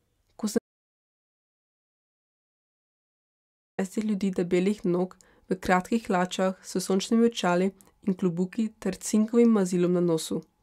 Ko sem dvanajstih ljudi debelih nog, v kratkih hlačah, s sončnimi očali in klobuki ter cinkovim mazilom na nosu.